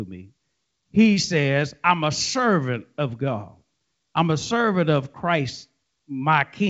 me. He says, I'm a servant of God. I'm a servant of Christ, my